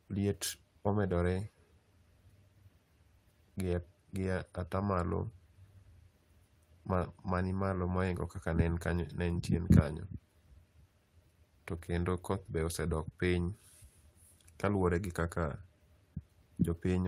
liet omedore gi gi ata malo ma mani malo mohingo kaka ne en kanyo ne en chien kanyo. To kendo koth be osedok piny, kaluwore gi kaka jopiny